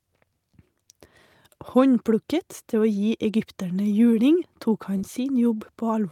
Håndplukket til å gi egypterne juling, tok han sin jobb på